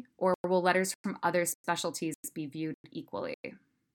or will letters from other specialties be viewed equally?